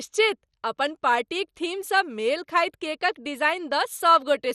निश्चित! अपन पार्टीक थीमसँ मेल खाइत केकक डिजाइन दऽ सबगोटे